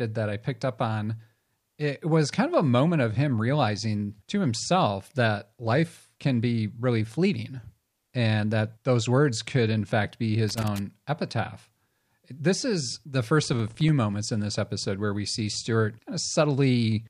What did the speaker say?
that I picked up on it was kind of a moment of him realizing to himself that life can be really fleeting and that those words could, in fact, be his own epitaph. This is the first of a few moments in this episode where we see Stuart kind of subtly